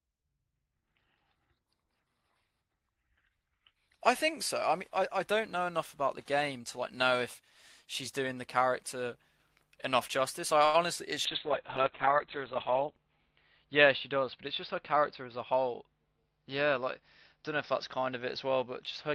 I think so. I mean, I, I don't know enough about the game to like know if she's doing the character enough justice. I honestly, it's just like her character as a whole. Yeah, she does, but it's just her character as a whole. Yeah, like don't know if that's kind of it as well, but just her